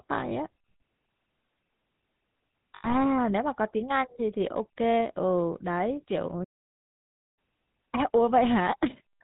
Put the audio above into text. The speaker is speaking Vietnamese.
tay á. À nếu mà có tiếng Anh thì thì ok. Ừ đấy kiểu à ủa vậy hả?